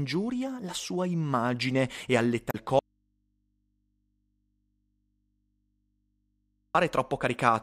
all'ingiuria la sua immagine e all'età al corpo appare troppo caricato